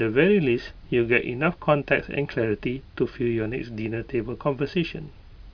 the very least you'll get enough context and clarity to fuel your next dinner table conversation